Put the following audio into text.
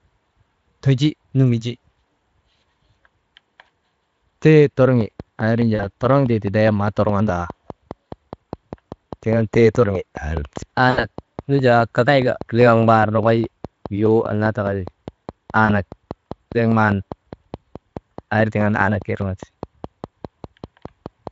tuji nu Minji, tee torŋi aa irnu toroŋtee tiday yak maa torŋondaa tiŋ an tee torŋi aa irnu ti, aa kakayka liŋak mbaar nokoy wuyoo annaa takati, aa nak dek man aa ir tiŋ an aa nak irnu ti,